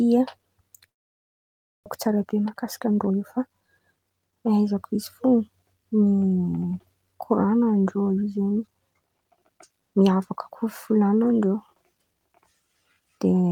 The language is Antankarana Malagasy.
e aiko tsara be makasika ndreo fa ahaizako izy fo korandreo io zen̈y miavaka koa fivolan̈andreo, de